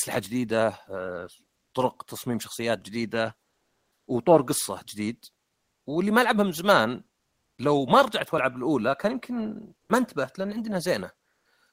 اسلحه جديده آه، طرق تصميم شخصيات جديده وطور قصه جديد واللي ما لعبها من زمان لو ما رجعت والعب الاولى كان يمكن ما انتبهت لان عندنا زينه